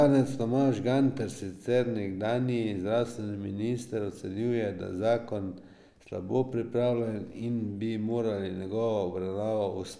Tomaž Gantar, sicer nekdanji zdravstveni minister, ocenjuje, da zakon slabo pripravljen in bi morali njegovo obravnavo